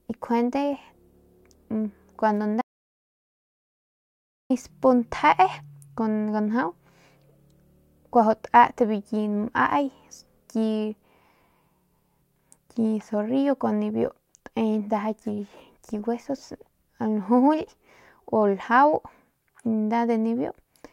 y njuende y kuandu nda nes pu ntjee kun ganjau kuajau tat biu ki nmay ki zorrillo kun nibiu te ndaja ki huesos ljujuly o ljiau nda de nibiu